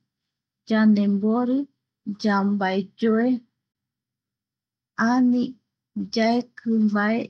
yandembori yambaeyoe ani yaeki mbae